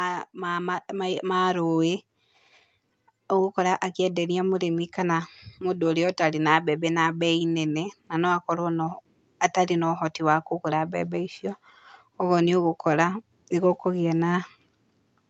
ma rũũĩ, ũgũkora akĩenderia mũrĩmi kana mũndũ ũrĩa ũtarĩ na mbembe na mbei nene, na no akorwo atarĩ na ũhoti wa kũgũra mbembe icio. Ũguo nĩ ũgũkora nĩ gũkũgĩa na